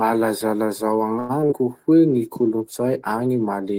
Mba lazalazao agnamiko hoe ny kolotsay agny Malezia?